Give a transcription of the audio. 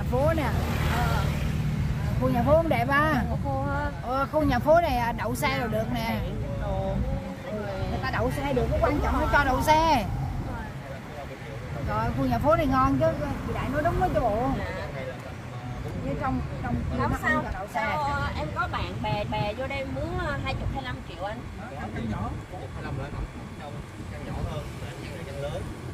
phố nè khu nhà phố cũng đẹp ba ờ, khu nhà phố này à, đậu xe rồi được nè người ta đậu xe được cũng quan trọng nó cho đậu xe rồi khu nhà phố này ngon chứ chị đại nói đúng đó chứ bộ chứ trong trong đóng sao sao em có bạn bè vô đây muốn ờ, hai chục triệu anh căn nhỏ hai lăm lại không căn nhỏ hơn căn này căn lớn